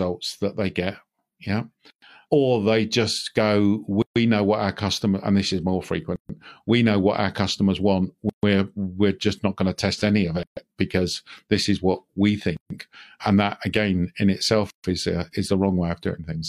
results that they get, yeah, or they just go, we know what our customer, and this is more frequent, we know what our customers want. We're we're just not going to test any of it because this is what we think, and that again in itself is a, is the wrong way of doing things,